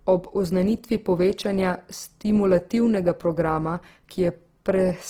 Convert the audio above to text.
ob oznanitvi povečanja stimulativnega programa, ki je